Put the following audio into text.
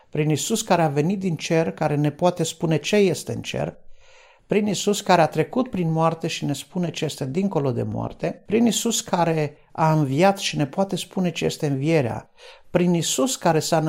prin Isus care a venit din cer, care ne poate spune ce este în cer, prin Isus care a trecut prin moarte și ne spune ce este dincolo de moarte, prin Isus care a înviat și ne poate spune ce este învierea, prin Isus care s-a